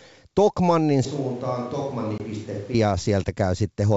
Tokmannin suuntaan, tokmanni.fi ja sieltä käy sitten